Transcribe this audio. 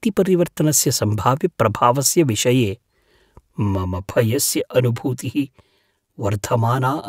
नीतिपरिवर्तनस्य सम्भाव्यप्रभावस्य विषये मम भयस्य अनुभूतिः वर्धमाना